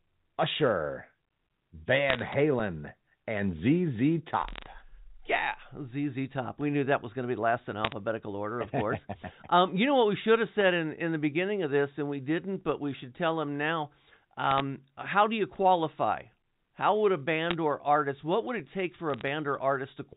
Usher, Van Halen, and ZZ Top yeah, ZZ Top. We knew that was going to be last in alphabetical order, of course. um, you know what we should have said in, in the beginning of this, and we didn't, but we should tell them now. Um, how do you qualify? How would a band or artist, what would it take for a band or artist to